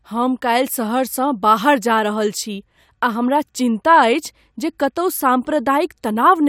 हम कालि सहरसँ बाहर जा रहल छी आ हमरा चिन्ता अछि जे कतहु साम्प्रदायिक तनाव